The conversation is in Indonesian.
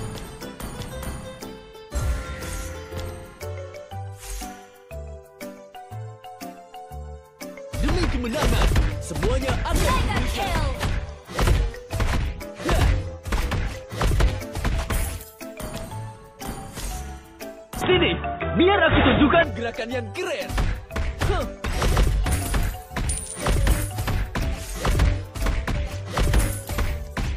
Demi kemenangan, semuanya akan ya. Sini, biar aku tunjukkan gerakan yang keren. Huh.